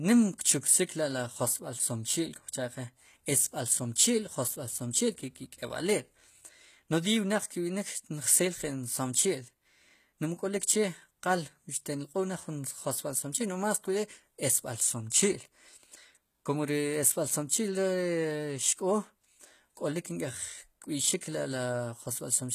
nim kchukrsik la' ri josb'al some'chi'l kujcha' qe esb'al somechil esb'al somechi'l keqik'eb'liil nodiiy wnaq kb'inik njseel qen somechi'l no'j mu k'olik chee qal xtin lq'ul ne jun josb'al somechi'l nomás kqb'iij esb'al somechi'l kun re esb'al somechi'l ri xk'oo k'olik nk'ej kb'ixik la josb'al somechi'l